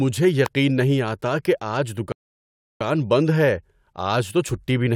مجھے یقین نہیں آتا کہ آج دکان بند ہے! آج تو چھٹی بھی